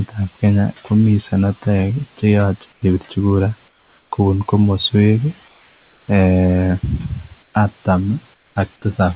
ab Kenya komii senetaek che yachei kebirchii kura kobuun komosweek ii artam ak tisaap